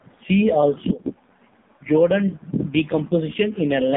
See also: Jordan decomposition in a Lie